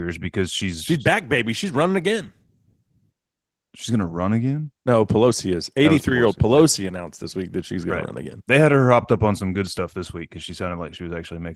years because she's she's back, baby. She's running again. She's gonna run again? No, Pelosi is. 83 year old Pelosi announced this week that she's gonna right. run again. They had her hopped up on some good stuff this week because she sounded like she was actually making